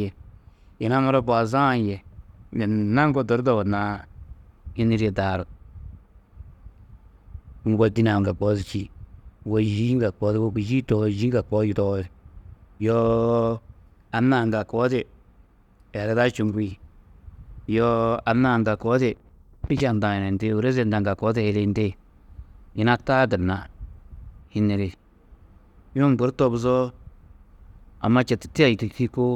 yê yina muro bazã yê gunna ŋgo durrudo yugonnãá hinirîe daaru. Ŋgo dîne-ã ŋga koo di čî, ŋgo yî ŋga koo di, wôku yîi tohoo. Yî ŋga koo di yudoi, yoo anna-ã ŋga koo di ereda čûuŋgi, yoo anna-ã ŋga koo di iša hundã yunuyundii, ôroze hundã ŋga koo di hiliyindi, yina taa gunna hiniri. Yum guru tobuzoo, amma četu tia yûturi tîyikoo,